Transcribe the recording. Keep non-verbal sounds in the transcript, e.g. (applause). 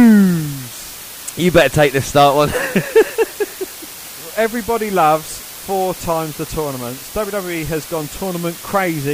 News. You better take this start one. (laughs) everybody loves four times the tournaments. WWE has gone tournament crazy